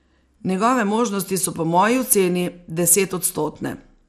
Njegove možnosti so po moji oceni desetodstotne.